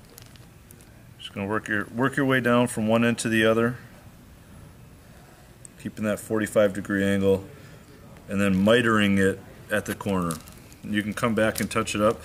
Just going to work your work your way down from one end to the other keeping that 45 degree angle, and then mitering it at the corner. You can come back and touch it up.